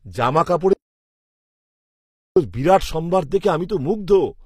জামাকাপড়ের বিরাট সম্ভার দেখে আমি তো মুগ্ধ!